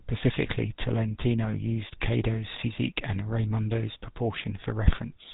Specifically, Tolentino used Caedo's physique and Raymundo's proportion for reference.